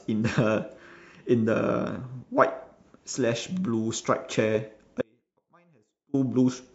in the in the white slash blue stripe chair two blue str~